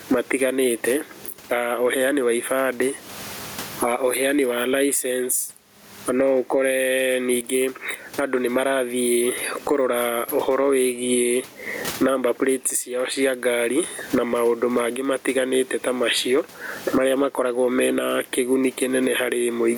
matiganĩte, a ũheani wa ibandĩ, a uheani wa licence, no ũkore ningĩ andũ nĩ marathiĩ kũrora ũhoro wĩgiĩ number plates ciao cia ngari na maũndũ mangĩ matiganĩte ta macio marĩa makoragwo mena kĩguni kĩnene harĩ